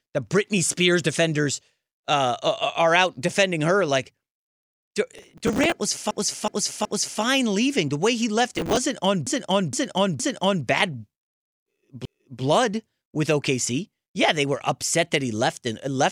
the Britney Spears defenders uh, are out defending her. Like, Durant was fine leaving the way he left. It wasn't on bad blood with OKC. Yeah, they were upset that he left and left